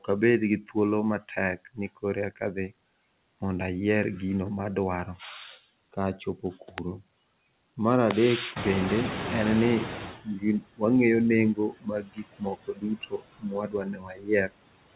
okabed gi thuolo matek ni koreka adhi mondayier gino madwaro ka achopo kuro. Maradek bende en ni wang'eyo nengo mag gikmoko duto mwadwani wayier.